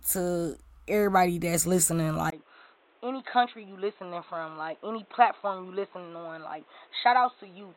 to everybody that's listening. Like any country you listening from, like any platform you listening on, like shout outs to you.